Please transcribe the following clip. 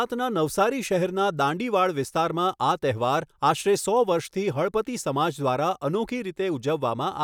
ગુજરાતના નવસારી શહેરના દાંડીવાઽ વિસ્તારમાં આ તહેવાર આશરે સો વર્ષથી હળપતિ સમાજ દ્વારા અનોખી રીતે ઉજવવામાં